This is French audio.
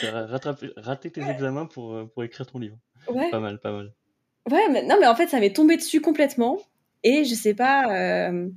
rattraper rater tes examens pour, euh, pour écrire ton livre. Ouais. Pas mal, pas mal. Ouais, mais, non, mais en fait, ça m'est tombé dessus complètement. Et je sais pas, euh,